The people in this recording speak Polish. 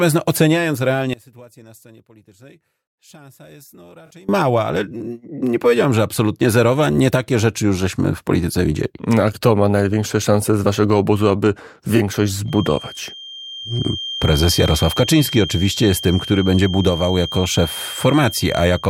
no, oceniając realnie sytuację na scenie politycznej, szansa jest no, raczej mała, ale nie powiedziałem, że absolutnie zerowa. Nie takie rzeczy już żeśmy w polityce widzieli. No, a kto ma największe szanse z waszego obozu, aby większość zbudować? Prezes Jarosław Kaczyński oczywiście jest tym, który będzie budował jako szef formacji, a jako